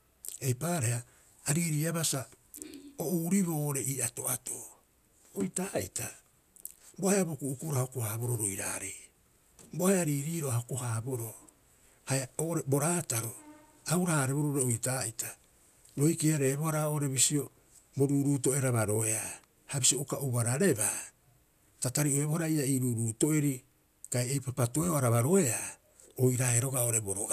Eipaareha a riiriiabaa sa o ouriboo oo'ore ii ato'atoo. Oitaa'ita, bo ahe'a bo ku'uku'uro a hoko- haaboroo roiraarei. Bo ahe'a riiriiro a hoko- haaboroo haia oo'ore bo raataro, a hura- haareboroo roo'ore oitaa'ita ro hiki- hareebohara oo'ore bisio bo ruuruuto'e a rabaroeea. Ha bisio uka ubararebaa ta tari'oebohara ii'aa ii ruuruuto'eri kai ei papato'e'oo a rabaroeaa, oiraae roga'a oo'ore bo